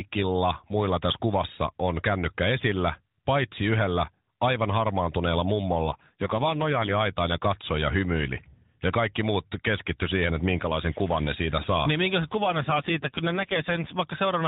kaikilla muilla tässä kuvassa on kännykkä esillä, paitsi yhdellä aivan harmaantuneella mummolla, joka vaan nojaili aitaan ja katsoi ja hymyili. Ja kaikki muut keskittyi siihen, että minkälaisen kuvan ne siitä saa. Niin minkälaisen kuvan ne saa siitä, kun ne näkee sen, vaikka seuraavana